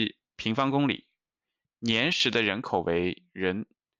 平方公里，年时的人口为人